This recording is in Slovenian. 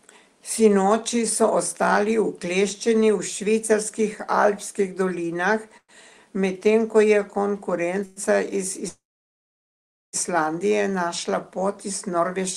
Sinoči so ostali ukleščeni v švicarskih alpskih dolinah, medtem ko je konkurenca iz Islandije našla pot iz norveških